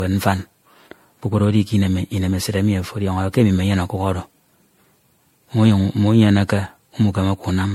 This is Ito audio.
mfan kpukpru oro edi k’inemesid emi afo ọdioñọ k’imo inenyene ọkuk oro munyuñ, munyeneke, umukemeke unam